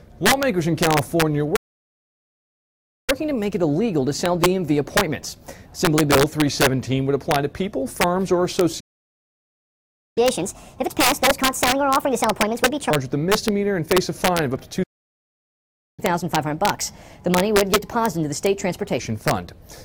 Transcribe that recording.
Lawmakers in California are working to make it illegal to sell DMV appointments. Assembly Bill 317 would apply to people, firms, or associations. If it's passed, those caught selling or offering to sell appointments would be charged with a misdemeanor and face a fine of up to 2500 bucks. The money would get deposited into the State Transportation Fund.